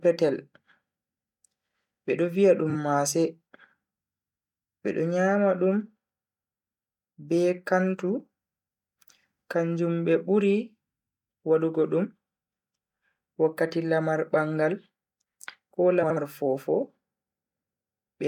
bedo viya dum maase. Bedo nyama dum be kantu kanjum be buri waddugo dum wakkati lamar bangal ko lamar fofo be